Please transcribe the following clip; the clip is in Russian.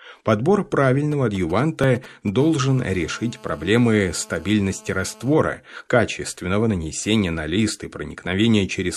Подбор правильного адъюванта должен решить проблемы стабильности раствора, качественного нанесения на лист и проникновения через